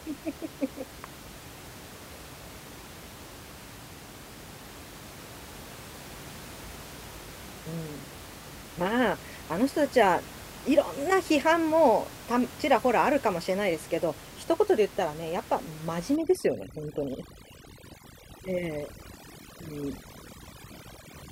うんまあ、あの人たちはいろんな批判もたちらほらあるかもしれないですけど、一言で言ったらね、やっぱ真面目ですよね、本当に。ええうん。